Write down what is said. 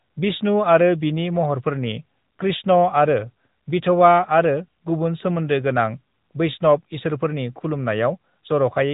विष्णु आरो बिनि महरफोरनि कृष्ण आरो विथ'बा आरो गुबुन सोमोनदो गोनां वैष्णव इसोरफोरनि खुलुमनायाव जरखायै